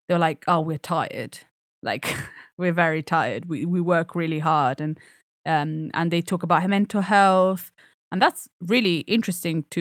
they're like, oh, we're tired, like we're very tired. We we work really hard, and um, and they talk about her mental health, and that's really interesting to